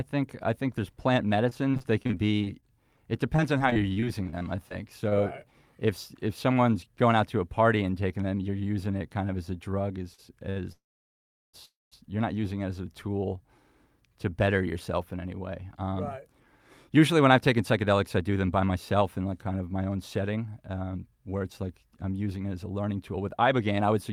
think I think there's plant medicines. They can be. It depends on how you're using them. I think so. Right. If if someone's going out to a party and taking them, you're using it kind of as a drug. As as you're not using it as a tool to better yourself in any way. Um, right. Usually, when I've taken psychedelics, I do them by myself in like kind of my own setting, um, where it's like I'm using it as a learning tool. With ibogaine, I would